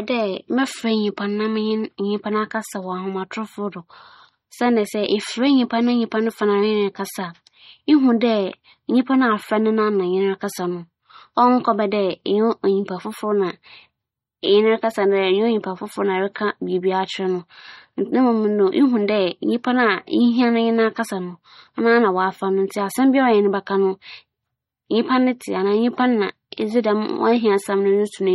dɛ mebɛfrɛ obi na menye no akasa wͻ "phone" do kyen dɛ asɛm kor a mepɛ dɛ meka kyerɛ no, medze bͻto no "phone" do ma oehu akenkan. Siantsir nye dɛ, sɛ efrɛ obi a, nkitahodzi a wodzi no, no mu yɛ dur kyɛn dɛ asɛm kor no edze bͻtͻ no "phone" do ama no ma w'akenkan. Sɛbew sɛ nyimpa no onnyim akenkan so a nna ereyɛ no dɛn, mbom nkͻmbͻtwetwe no ͻkͻ do wͻ frɛ mu a oye.